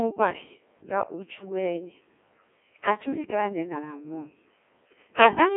obari be chuuu, ka chuuu kara na-amo ka dare